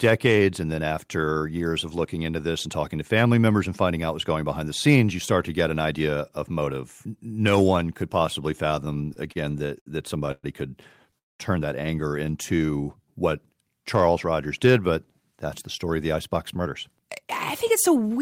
decades and then after years of looking into this and talking to family members and finding out what's going behind the scenes, you start to get an idea of motive. No one could possibly fathom, again, that, that somebody could turn that anger into what Charles Rogers did, but that's the story of the Icebox murders. I think it's so